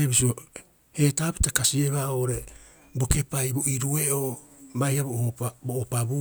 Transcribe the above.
bisio heetaapita kasieba oo'ore bo kepai bo iru'e'oo baiha bo opabuui